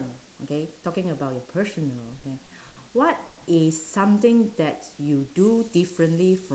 okay talking about your personal okay what is something that you do differently from